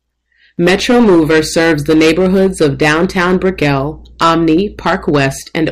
Metromover serves the neighborhoods of Downtown, Brickell, Omni, Park West, and